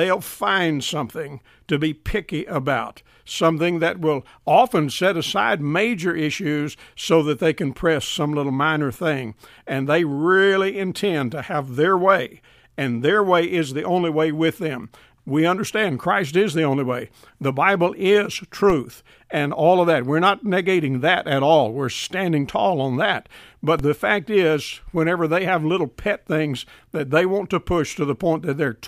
they'll find something to be picky about, something that will often set aside major issues so that they can press some little minor thing. And they really intend to have their way and their way is the only way with them we understand Christ is the only way. The Bible is truth and all of that. We're not negating that at all. We're standing tall on that. But the fact is, whenever they have little pet things that they want to push to the point that they're